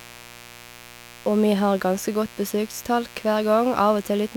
Og vi har ganske godt besøkstall hver gang, av og til litt